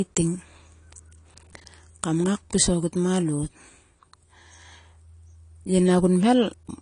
ngaiting kam ngai kpis ogut ma loot. Yin a gunmhel